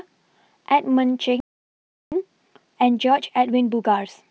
Edmund Cheng and George Edwin Bogaars